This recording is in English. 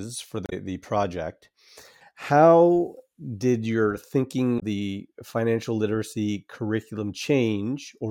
for the the project, how did your thinking the financial literacy curriculum change, or